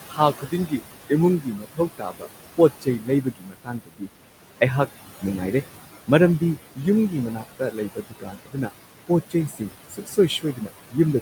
ꯊꯥ ꯈꯨꯗꯤꯡꯒꯤ ꯏꯃꯨꯡꯒꯤ ꯃꯊꯧ ꯇꯥꯕ ꯄꯣꯠ-ꯆꯩ ꯂꯩꯕꯒꯤ ꯃꯇꯥꯡꯗꯗꯤ, ꯑꯩꯍꯥꯛ ꯅꯨꯡꯉꯥꯏꯔꯦ ꯃꯔꯝꯗꯤ ꯌꯨꯝꯒꯤ ꯃꯅꯥꯛꯇ ꯂꯩꯕ ꯗꯨꯀꯥꯟ ꯑꯗꯨꯅ ꯄꯣꯠ-ꯆꯩꯁꯤꯡ ꯁꯨꯛꯁꯣꯏ-ꯁꯣꯏꯗꯅ ꯌꯨꯝꯗ